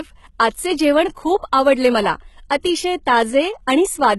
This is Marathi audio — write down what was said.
आजचे जेवण खूप आवडले मला. अतिशय ताजे आणि स्वादिष्ट